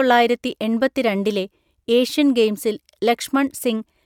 എണ്‍പത്തിരണ്ടിലെ Asian ഗെയിംസിൽ ലക്ഷ്മൺ സിംഗ്